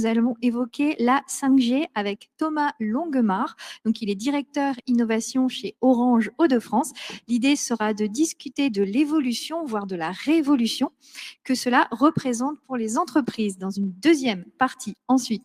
allons évoquer la 5G avec Thomas Longuemar. Donc il est directeur innovation chez Orange Hauts-de-France. L'idée sera de discuter de l'évolution, voire de la révolution que cela représente pour les entreprises. Dans une deuxième partie, ensuite,